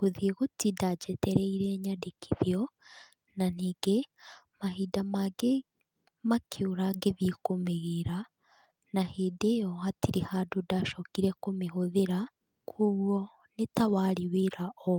gũthiĩ gũtinda njetereire nyandĩkithio na ningĩ mahinda mangĩ makĩũra ngĩthiĩ kũmĩgĩra na hĩndi ĩyo hatirĩ handu ndacokire kũmĩhũthĩra kuũguo warĩ wĩra o